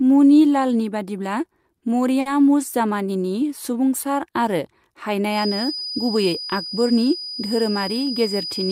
मुनि लालनि बादिब्ला, 'मरियाम उज जामानीनि सुबुंसार आरो हाइनायानो गुबैयै आकबरनि धोरोमारि गेजेरथिनि